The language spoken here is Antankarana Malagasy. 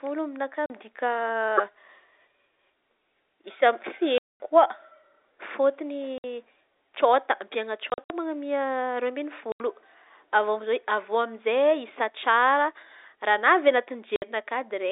folo aminakà midika isa feno koa fôtony tsôta bi ana tsôta moa man̈omia roa amby ny folo. Avy eo amizay avy eo amizay isa tsara raha navy anaty jerinakà